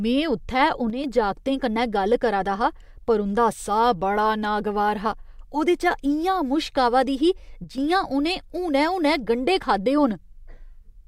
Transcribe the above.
में उ'त्थै उ'नें जागतें कन्नै गल्ल करा दा हा पर उं'दा साह् बड़ा नागवार हा। ओह्दे चा इ'यां मुश्क आवा दी ही जि'यां उ'नें हुनै हुनै गंढे खाद्धे होन।